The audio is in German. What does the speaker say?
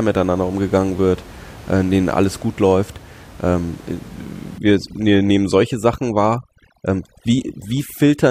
miteinander umgegangen wird, äh, in denen alles gut läuft, ähm, wir, wir ne-, nehmen solche Sachen wahr. Ähm, wie, wie filtern